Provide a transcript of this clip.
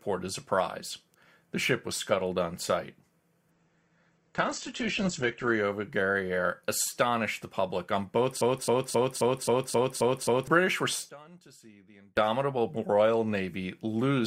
port as a prize. The ship was scuttled on sight. Constitution's victory over Guerriere astonished the public on both British were stunned to see the indomitable Royal Navy lose